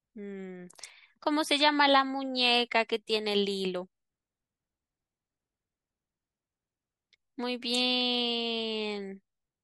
Mm, ¿Cómo se llama la muñeca que tiene el hilo? Muy bien.